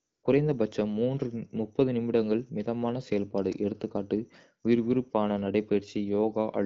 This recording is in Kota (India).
குறைந்தபட்சம் 30 நிமிடங்கள் மிதமான செயல்பாடு எ.கா., விறுவிறுப்பான நடைபயிற்சி, யோகா